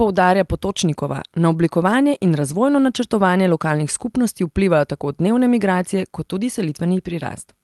poudarja Potočnikova, na oblikovanje in razvojno načrtovanje lokalnih skupnosti vplivajo tako dnevne migracije kot tudi selitveni prirast.